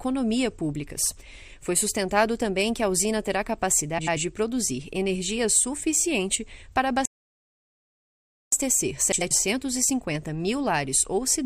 economia públicas. Foi sustentado também que a usina terá capacidade de produzir energia suficiente para abastecer 750 mil lares ou